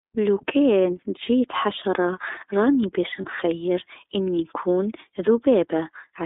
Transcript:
لو كان جيت حشره راني بش نخير إني أكون ذبابه